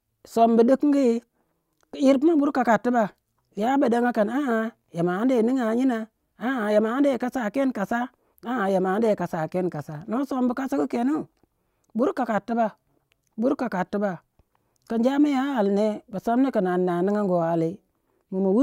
sombu dikingi kin yir punai bur kakari tibak, ya ba dango kin aa yama anda yiniga nyina yama anda kasa kene, kasa aa yama anda yi kasa ken kasa noh sombu kasiyu kenu bur kakari tibak ka injamo ya ali neh ba samna kin amna ningoguwe ali ma